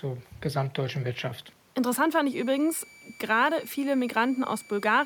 zur gesamtdeutschen Wirtschaft. Interessant fand ich übrigens, gerade viele Migranten aus Bulgarien